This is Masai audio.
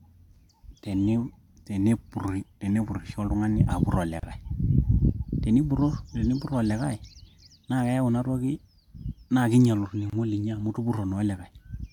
tenipurisho oltung'ani apur olikae ,tenipur olikae naa eyau ina toki naa keinyial orning'o linyi amu itupuro naa olikae